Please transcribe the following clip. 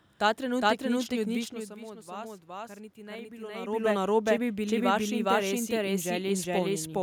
Ta trenutek nič ni odvisno samo od vas, kar niti ne bi bilo narobe, če bi bili vaši interesi in želje